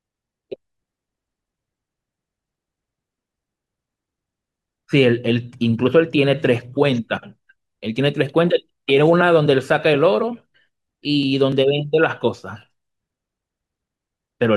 Sí, él, él- incluso él tiene tres cuentas. Él tiene tres cuentas. Tiene una donde él saca el oro y donde vende las cosas. Pero